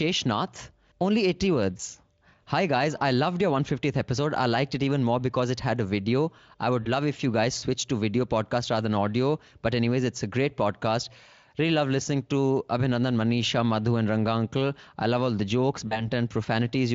Sheshnath, only 80 words. Hi guys, I loved your 150th episode. I liked it even more because it had a video. I would love if you guys switch to video podcast rather than audio. But anyways, it's a great podcast. Really love listening to Abhinandan, Manisha, Madhu, and Ranga Uncle. I love all the jokes, banter, and profanities